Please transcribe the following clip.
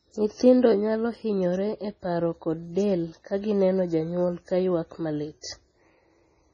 Nyithindo nyalo hinyore e paro kod del ka gineno janyuol ka ywak malit.